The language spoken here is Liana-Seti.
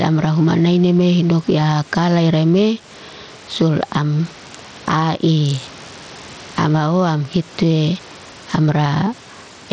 amra humanaine mehin dokya hakalay reme, sul am ai. Ama'oa am hit twe, amra